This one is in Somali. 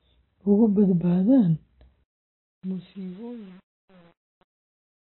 uga badbaadaan musiibooyin lama filaan ah;